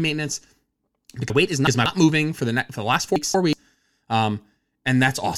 maintenance because my weight is not moving for the for the last four weeks, um, and that's